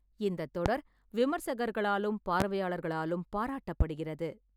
இந்தத் தொடர் விமர்சகர்களாலும், பார்வையாளர்களாலும் பாராட்டப்படுகிறது.